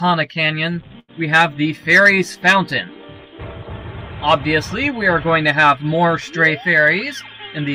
Canyon, we have the Fairies Fountain. Obviously, we are going to have more stray fairies in the